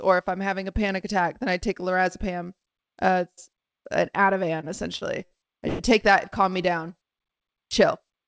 or if I'm having a panic attack, then I take lorazepam. Uh, it's an Ativan, essentially. I take that, calm me down, chill.